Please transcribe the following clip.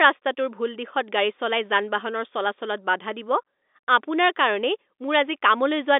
ৰাস্তাটোৰ ভুল দিশত গাড়ী চলাই যান বাহনৰ চলাচলত বাধা দিব? আপোনাৰ কাৰণেই মোৰ আজি কামলৈ যোৱা